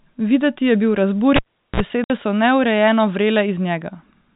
Videti je bil razburjen, besede so neurejeno vrele iz njega.